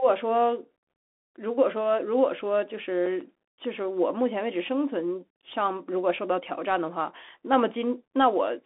果说，如果说，如果说，就是就是我目前为止生存上如果受到挑战的话，那么今那我